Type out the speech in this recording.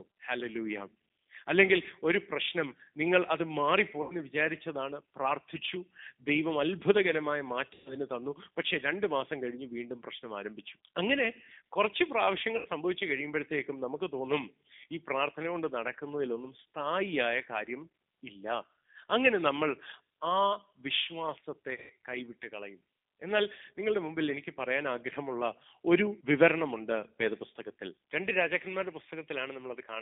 ഹലലൂയാം അല്ലെങ്കിൽ ഒരു പ്രശ്നം നിങ്ങൾ അത് മാറിപ്പോയെന്ന് വിചാരിച്ചതാണ് പ്രാർത്ഥിച്ചു ദൈവം അത്ഭുതകരമായ മാറ്റം അതിന് തന്നു പക്ഷേ രണ്ട് മാസം കഴിഞ്ഞ് വീണ്ടും പ്രശ്നം ആരംഭിച്ചു അങ്ങനെ കുറച്ച് പ്രാവശ്യങ്ങൾ സംഭവിച്ചു കഴിയുമ്പോഴത്തേക്കും നമുക്ക് തോന്നും ഈ പ്രാർത്ഥന കൊണ്ട് നടക്കുന്നതിലൊന്നും സ്ഥായിയായ കാര്യം ഇല്ല അങ്ങനെ നമ്മൾ ആ വിശ്വാസത്തെ കൈവിട്ട് കളയും എന്നാൽ നിങ്ങളുടെ മുമ്പിൽ എനിക്ക് പറയാൻ ആഗ്രഹമുള്ള ഒരു വിവരണമുണ്ട് വേദപുസ്തകത്തിൽ രണ്ട് രാജാക്കന്മാരുടെ പുസ്തകത്തിലാണ് നമ്മളത്